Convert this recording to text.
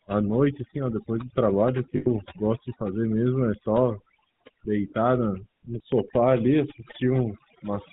à noite assim, ó, depois do trabalho, o que eu gosto de fazer mesmo é só deitar na- no sofá ali, assistir um- uma